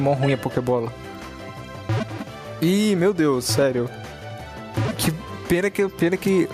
ruim a Pokébola. Ih, meu Deus, sério. Que pena que, pena que